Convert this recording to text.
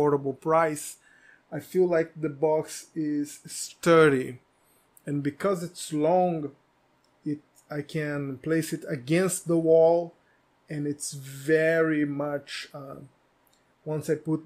affordable price. I feel like the box is sturdy and because it's long it I can place it against the wall and it's very much uh, once I put